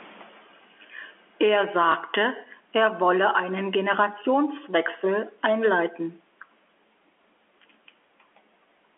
Er sagte, er wolle einen Generationswechsel einleiten.